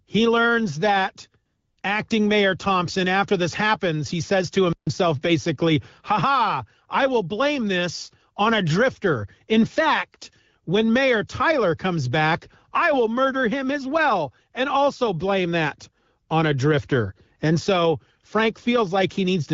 he learns that acting Mayor Thompson, after this happens, he says to himself basically, haha, I will blame this on a drifter. In fact, when Mayor Tyler comes back, I will murder him as well and also blame that on a drifter. And so Frank feels like he needs to